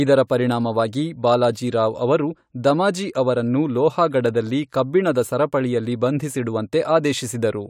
ಇದರ ಪರಿಣಾಮವಾಗಿ, ಬಾಲಾಜಿ ರಾವ್ ಅವರು ದಮಾಜಿ ಅವರನ್ನು ಲೋಹಾಗಡದಲ್ಲಿ ಕಬ್ಬಿಣದ ಸರಪಳಿಯಲ್ಲಿ ಬಂಧಿಸಿಡುವಂತೆ ಆದೇಶಿಸಿದರು.